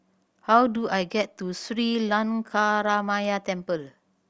how do I get to Sri Lankaramaya Temple